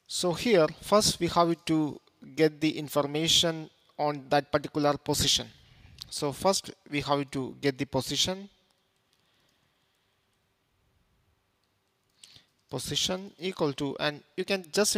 so here first we have to get the information on that particular position so first we have to get the position position equal to and you can just